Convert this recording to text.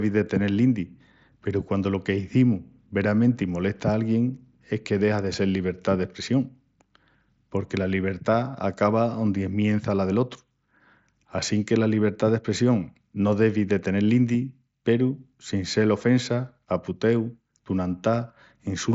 de tenel lindi peru quandu lo qu'izimus veramenti molesta a alguién es que dexa de sel libertá d'espressión, porque la libertá acaba ondi esmiença la del otru. Assinque la libertá d'espressión no devi de tenel lindi peru en sin sel ofensa, aputeu, tunantá,